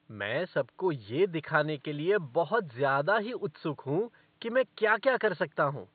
मैं सबको ये दिखाने के लिए बहुत ज़्यादा ही उत्सुक हूँ कि मैं क्या क्या कर सकता हूँ।